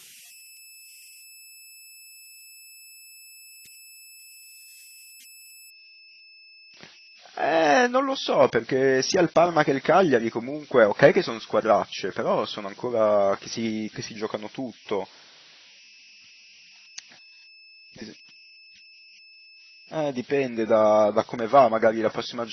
Eh, non lo so, perché sia il Parma che il Cagliari comunque, ok che sono squadracce, però sono ancora che si, che si giocano tutto. Es- Eh, dipende da, da come va, magari la prossima